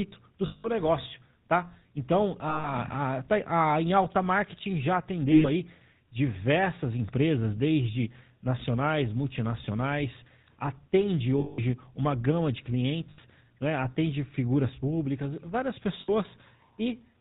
do negócio, tá? Então, a, a, tá, a Em Alta Marketing já atendeu aí diversas empresas, desde nacionais, multinacionais, atende hoje uma gama de clientes, né? atende figuras públicas, várias pessoas e